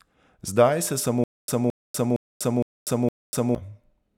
Zdaj se samo